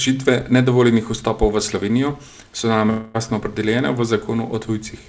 Kršitve nedovoljenih vstopov v Slovenijo so namreč jasno opredeljene v zakonu o tujcih.